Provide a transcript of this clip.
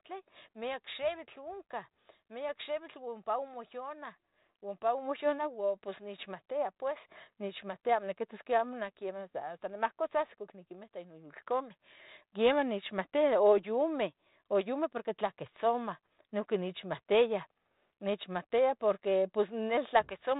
miac xibitl ohnca, miac xibitl ompa omotonah, ompa omoyonah ua pos nechmahtia pues, nechmahtia amo niquihtos que amo neh quiemah hasta ni hasta nimahcotzahtzi cuac niquimita ino youlcameh, quiemah nechmohtia oyumeh, oyumeh porque tlahquehtzomah, noiqui nechmahtiah, nechmohtia porque pos neh queh tlaquehtzomah